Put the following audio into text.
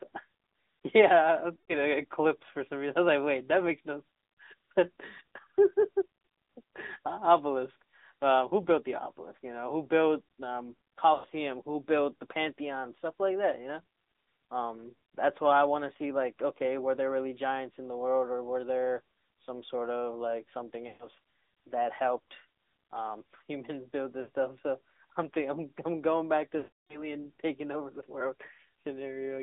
Yeah, I was of eclipse for some reason. I was like, wait, that makes no sense. Obelisk. Uh, who built the obelisk? You know, who built um Colosseum? Who built the Pantheon? Stuff like that. You know. Um, that's why I want to see like, okay, were there really giants in the world or were there some sort of like something else that helped um humans build this stuff? So I'm think I'm I'm going back to alien taking over the world scenario